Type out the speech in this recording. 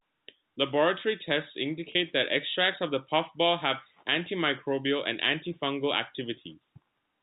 Laboratory tests indicate that extracts of the puffball have antimicrobial and antifungal activities.